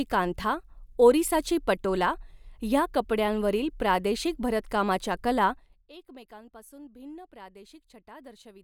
कांथा ओरिसाची पटोला ह्या कपड्यांवरील प्रादेशिक भरतकामाच्या कला एकमेकांपासून भिन्न प्रादेशिक छटा दर्शवितात.